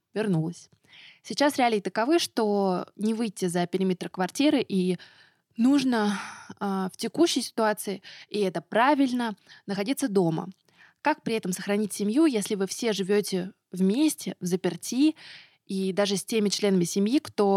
вернулась. Сейчас реалии таковы, что не выйти за периметр квартиры и нужно э, в текущей ситуации, и это правильно, находиться дома. Как при этом сохранить семью, если вы все живете вместе, в заперти, и даже с теми членами семьи, кто